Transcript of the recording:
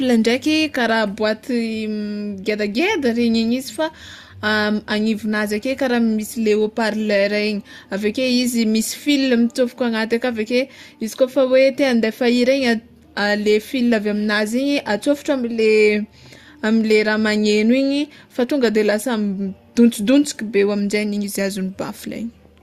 ndraiky kara boaty ngedangeda regny igny izy fa agnivonazy ake kara le haut parleur igny aveke izy misy fil mitsôfoko agnaty aka aveke izy kôfa hoe te handefa hira igny a- le fil avy aminazy igny atsôfotro amle amle raha magnegno igny fa tonga de lasa midontsidontsiky be eo aminjay igny izy azon'ny baffle igny.